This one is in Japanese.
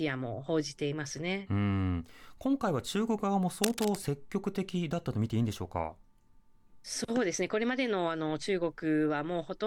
ィアも報じていますね。うん。今回は中国側も相当積極的だったと見ていいんでしょうかそうですね。これまでのあの中国はもうほと